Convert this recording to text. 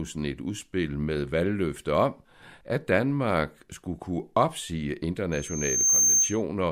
et udspil med valgløfte om, at Danmark skulle kunne opsige internationale konventioner